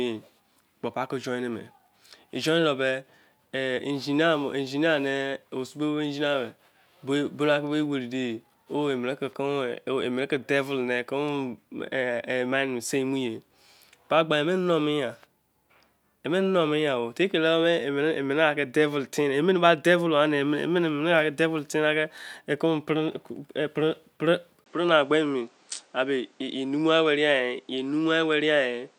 ekpo pa- ke joni- ne, engineer ne osi- be engineer mene ke devil ne mint seimo- e. kpa ke gba mene, mene numu- e take la. mene devil fein. emene ba devil, abe yenu mu-a- were, so.